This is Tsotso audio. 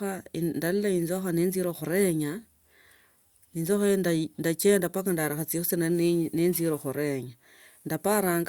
indal, ndolola inzokha nenzire khurenya, inzokha ndai, ndachenda mpaka ndarakha tsyasi tsya nali nenzire khurenya. Ndaparanga,